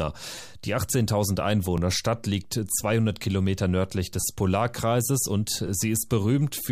Die 18.000 Einwohner Stadt liegt 200 Kilometer nördlich des Polarkreises und sie ist berühmt für